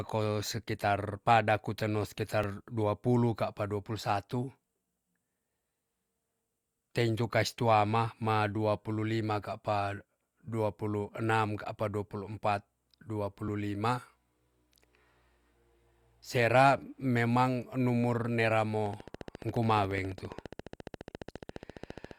ko seketar pada ku tenos sekitar dua pulu kapa dua pulu satu teintu kai si tuama ma dua pulu lima kapa dua pulu enam kapa dua pulu empat dua pulu lima sera memang unumur nera mo ngkumaweng tu